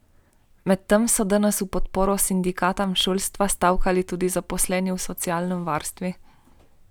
Medtem so danes v podporo sindikatom šolstva stavkali tudi zaposleni v socialnem varstvu.